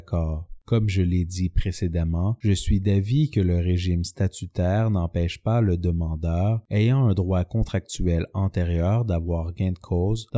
désaccord. Comme je l'ai dit précédemment, je suis d'avis que le régime statutaire n'empêche pas le demandeur ayant un droit contractuel antérieur d'avoir gain de cause